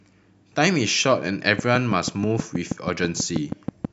time is short and everyone must move with urgency